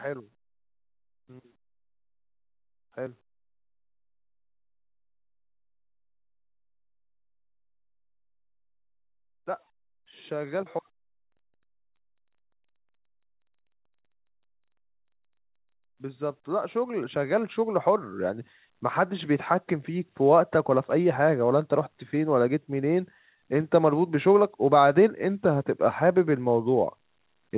حلو حلو لا شغال حر بالظبط لا شغل شغال شغل حر يعني محدش بيتحكم فيك في وقتك ولا في اي حاجة ولا انت رحت فين ولا جيت منين انت مربوط بشغلك وبعدين انت هتبقى حابب الموضوع